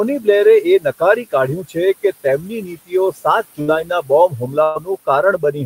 Tony બ્લેરે એ નકારી કાઢ્યું છે કે તેમની નીતિઓ સાત જુલાઈના બોમ્બ હુમલાઓનું કારણ બની હતી.